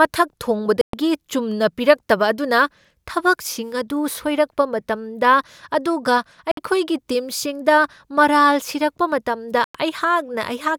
ꯃꯊꯛ ꯊꯣꯡꯕꯗꯒꯤ ꯆꯨꯝꯅ ꯄꯤꯔꯛꯇꯕ ꯑꯗꯨꯅ ꯊꯕꯛꯁꯤꯡ ꯑꯗꯨ ꯁꯣꯏꯔꯛꯄ ꯃꯇꯝꯗ ꯑꯗꯨꯒ ꯑꯩꯈꯣꯏꯒꯤ ꯇꯤꯝꯁꯤꯡꯗ ꯃꯔꯥꯜ ꯁꯤꯔꯛꯄ ꯃꯇꯝꯗ ꯑꯩꯍꯥꯛꯅ ꯑꯩꯍꯥꯛꯀꯤ